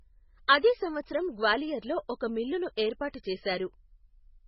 అదే సంవత్సరం గ్వాలియర్లో ఒక మిల్లును ఏర్పాటు చేశారు.